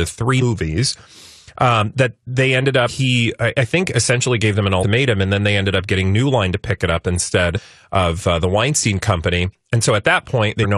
three movies. Um, that they ended he, I, I, think, essentially gave them an ultimatum, and then they ended up getting New Line to pick it up instead of uh, the Weinstein Company. And so at that point, no